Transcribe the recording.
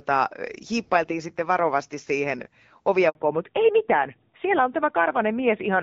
tota, hiippailtiin sitten varovasti siihen oviaukkoon, mutta ei mitään. Siellä on tämä karvanen mies ihan